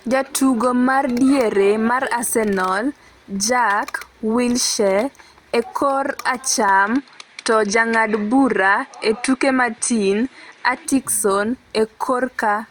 Jatugo ma diere mar Arsenal Jack Wilshere e korka acham to jang'ad bura e tukego Martin Atkinson e korka